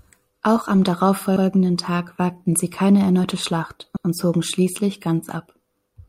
Auch am darauffolgenden Tag wagten sie keine erneute Schlacht und zogen schließlich ganz ab.